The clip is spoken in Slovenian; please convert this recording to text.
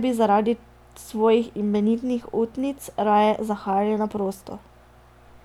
bi zaradi svojih imenitnih utic raje zahajali na prosto.